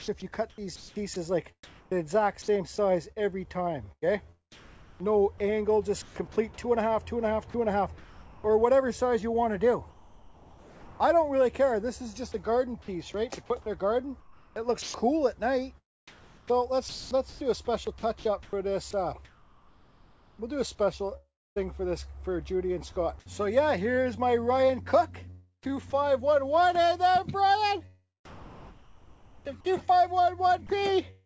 if you cut these pieces like the exact same size every time, okay? No angle, just complete two and a half, two and a half, two and a half, or whatever size you want to do. I don't really care. This is just a garden piece, right? To put in their garden. It looks cool at night. So let's let's do a special touch up for this. Uh, we'll do a special thing for this for Judy and Scott. So yeah, here's my Ryan Cook 2511 and then Brian the 2511P.